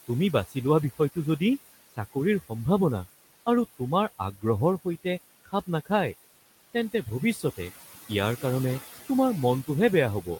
তুমি বাছি লোৱা বিষয়টো যদি চাকৰিৰ সম্ভাৱনা আৰু তোমাৰ আগ্ৰহৰ সৈতে খাপ নাখায়, তেন্তে ভৱিষ্যতে ইয়াৰ কাৰণে তোমাৰ মনটোহে বেয়া হ'ব